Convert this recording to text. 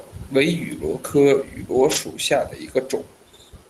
为芋螺科芋螺属下的一个种。